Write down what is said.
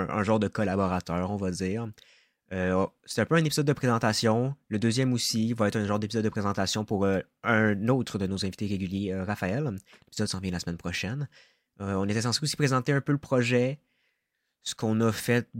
un, genre de collaborateur, on va dire. Euh, oh, c'est un peu un épisode de présentation. Le deuxième aussi va être un genre d'épisode de présentation pour euh, un autre de nos invités réguliers, Raphaël. L'épisode s'en vient la semaine prochaine. on était censé aussi présenter un peu le projet, ce qu'on a fait